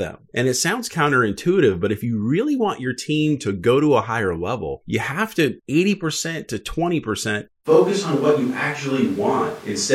them. And it sounds counterintuitive, but if you really want your team to go to a higher level, you have to 80% to 20% focus on what you actually want instead